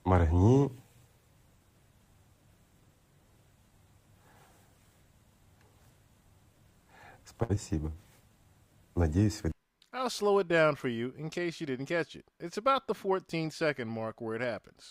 Моргни. Спасибо. Надеюсь, вы I'll slow it down for you in case you didn't catch it. It's about the 14 second mark where it happens.